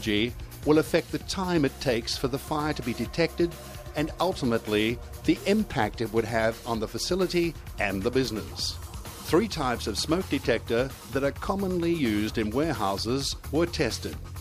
will affect the time it takes for the fire to be detected and ultimately the impact it would have on the facility and the business. Three types of smoke detector that are commonly used in warehouses were tested.